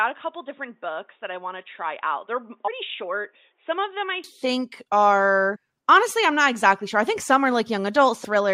got a couple different books that I want to try out. They're pretty short. Some of them I think are honestly, I'm not exactly sure. I think some are like young adult, some thrillers.